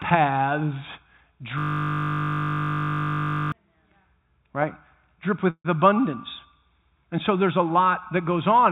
paths drip right? Drip with abundance. And so there's a lot that goes on.